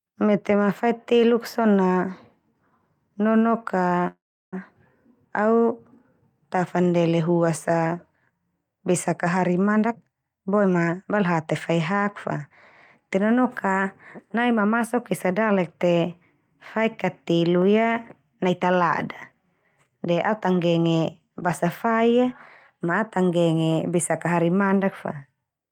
Mete ma fai teluk so na nonok ka au ta fandele huas a besak ka hari mandak, boe ma balha te fai hak fa. Te nonok ka nai mamasok esa dalek te, fai ka telu ia nai talada de, au ta nggenge basa fai a, ma au ta nggenge besak ka hari mandak fa,